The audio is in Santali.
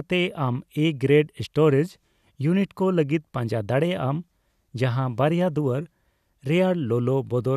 ᱞᱮᱠᱟᱛᱮ, ᱟᱢ 'ᱮᱼᱜᱨᱮᱰ' ᱥᱴᱳᱨᱮᱡ ᱤᱩᱱᱤᱴᱠᱚ ᱞᱟᱹᱜᱤᱫ ᱯᱟᱡᱟᱸ ᱫᱟᱲᱮᱭᱟᱜᱼᱟᱢ ᱡᱟᱦᱟᱸ ᱵᱟᱨᱭᱟ ᱫᱩᱣᱟᱹᱨ, ᱨᱮᱭᱟᱲᱞᱚᱞᱚ ᱵᱚᱫᱚᱞ